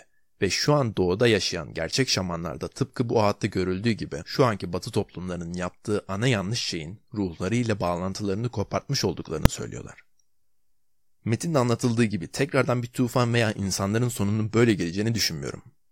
Ve şu an doğuda yaşayan gerçek şamanlarda tıpkı bu hatta görüldüğü gibi şu anki batı toplumlarının yaptığı ana yanlış şeyin ruhlarıyla bağlantılarını kopartmış olduklarını söylüyorlar. Metinde anlatıldığı gibi tekrardan bir tufan veya insanların sonunun böyle geleceğini düşünmüyorum.